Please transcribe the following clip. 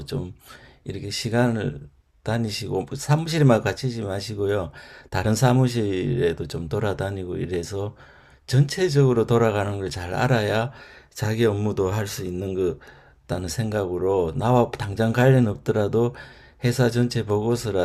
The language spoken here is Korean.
좀 이렇게 시간을 다니시고 뭐 사무실에만 갇히지 마시고요. 다른 사무실에도 좀 돌아다니고 이래서 전체적으로 돌아가는 걸 잘 알아야 자기 업무도 할 수 있는 것 다는 생각으로 나와 당장 관련 없더라도 회사 전체 보고서라든지